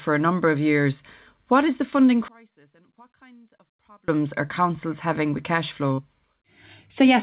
for a number of years. What is the funding crisis and what kind of problems are councils having with cash flow? So, yes,